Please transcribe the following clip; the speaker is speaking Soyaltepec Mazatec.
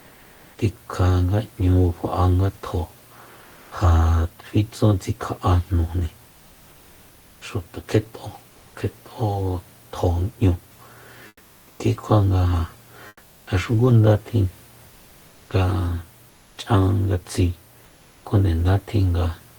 tikja nga ´ñu fa'anga tjo ja fitsun tsikja'a jnujni xuta kjet'o kjet'o tjo 'ñu ki kjua nga ja xuku nda tjin nga ch'an nga tsi ku nde nda tjin